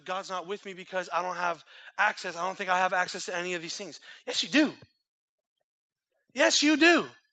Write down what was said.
God's not with me because I don't have access. I don't think I have access to any of these things. Yes, you do. Yes, you do.